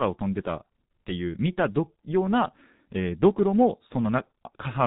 を飛んでたっていう見たような、えー、ドクロもそのな腹